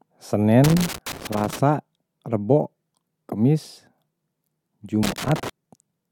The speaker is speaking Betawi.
Senen, selasa, rebok, kemis, jumat,